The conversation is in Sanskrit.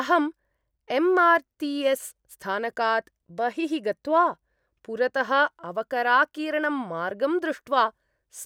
अहम् एम् आर् ति एस् स्थानकात् बहिः गत्वा पुरतः अवकराकीर्णं मार्गं दृष्ट्वा